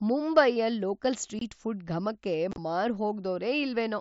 ಮುಂಬೈಯ local street food ಘಮಕ್ಕೆ ಮಾರುಹೋಗ್ದೋರೇ ಇಲ್ವೇನೋ!